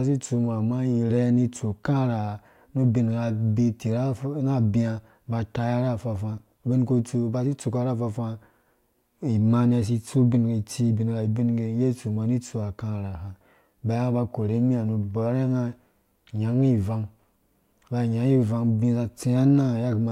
gagi itsumbɔ ama irhɛɛ am itsu. akarha nu ubingha ubi tivi ra abia uba taira afafaa ubinku ungo uba si itsuko ra afafaa, imani si itsu ubinghaa itsi ubingha ibingge ngge itsu umbɔ ni itssu akrha ha baya ungo uba ukore vimi hɛ nu ubɔre unga anyangi ivang ubingha atsi a anang há yakamata